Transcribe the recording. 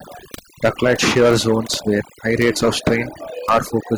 ductile shear zones where high rates of strain are focused.